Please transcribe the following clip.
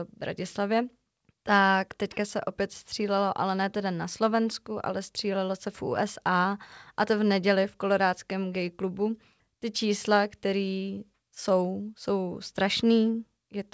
Bratislavě, tak teďka se opět střílelo, ale ne teda na Slovensku, ale střílelo se v USA a to v neděli v kolorádském gay klubu. Ty čísla, který jsou, jsou strašný. Je